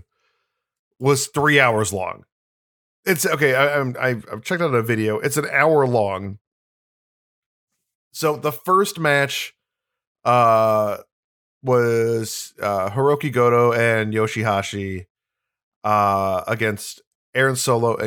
was three hours long. It's okay. I, I'm, I, I've checked out a video. It's an hour long. So the first match, uh, was uh, Hirooki Goto and Yoshihashi uh, against Aaron Solo and